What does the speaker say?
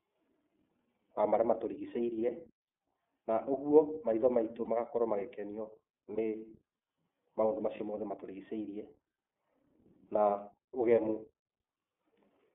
wa marĩa matũrigicĩirie na ũguo maitho maitũ magakorũo magĩkenio nĩ maũndũ macio mothe matũrigicĩirie na ũgemu